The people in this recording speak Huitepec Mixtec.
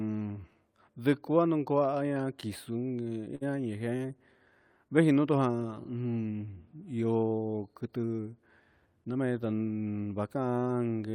niko ndokuaña kixungue ñanijen, vee inutu jan ummm ihó kutu namendán vakan